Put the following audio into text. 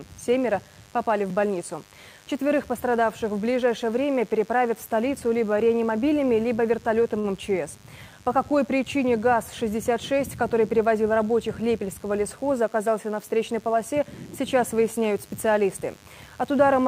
Семеро попали в больницу. Четверых пострадавших в ближайшее время переправят в столицу либо реанимобилями, либо вертолетом МЧС. По какой причине ГАЗ-66, который перевозил рабочих Лепельского лесхоза, оказался на встречной полосе, сейчас выясняют специалисты. От удара